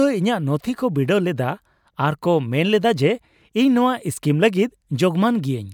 ᱫᱚ ᱤᱧᱟᱹᱜ ᱱᱚᱛᱷᱤ ᱠᱚ ᱵᱤᱰᱟᱹᱣ ᱞᱮᱫᱟ ᱟᱨ ᱠᱚ ᱢᱮᱱ ᱞᱮᱫᱟ ᱡᱮ ᱤᱧ ᱱᱚᱶᱟ ᱥᱠᱤᱢ ᱞᱟᱹᱜᱤᱫ ᱡᱳᱜᱢᱟᱱ ᱜᱤᱭᱟᱹᱧ ᱾